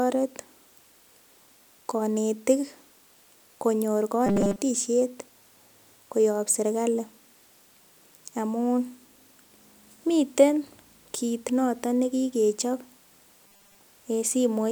konetik konyor konetishet koyob serkalit amun miten kiit noton ne kigechob en simoit